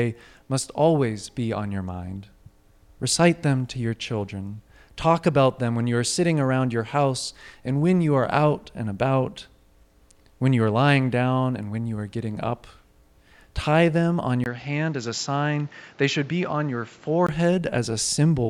must always be on your mind. Recite them to your children. Talk about them when you are sitting around your house and when you are out and about, when you are lying down and when you are getting up. Tie them on your hand as a sign. They should be on your forehead as a symbol.